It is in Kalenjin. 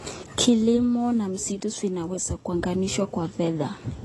Kilimo na misitu vinaweza kuunganishwa kwa faida.